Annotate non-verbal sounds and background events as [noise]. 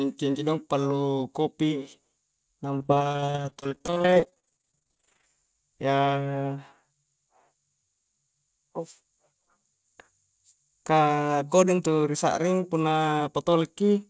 injo cidong-cidong pallu kopi nampa tolek-tolek [hesitation] ka kodi intu di sakring punna pa tolek ki